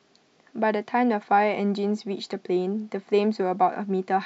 by the time the fire engines reached the plane the flames were about A meter